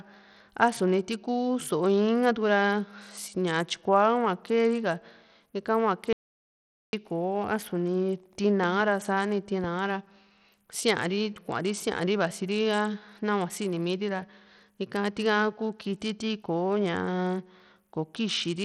a´su ni tiku so´o in ha tuku ra ñaa tyikua hua kee ri ka ika hua keer kò´o ta´a a´su ni tina ha ra sani tina ka siaari kua´ri siaari vaasi ri a nahua sini mii ri ra ika tika kuu kiti ti kò´o ñaa ko kixiri